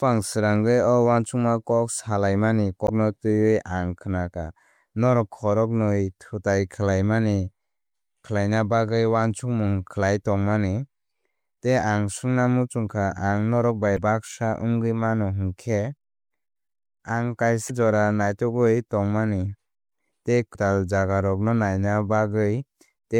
srangwi o uansukma kok salaimani kokno twiwi ang khnakha norok khoroknwi thutai kwlaimani khlaina bagwi wansukmung khlai tongmani. Tei ang swngna muchungkha ang norok bai baksa wngwi mano hwnkhe. Ang kaisa jora naitukwi tongmani tei kwtal jagarokno naina bagwi tei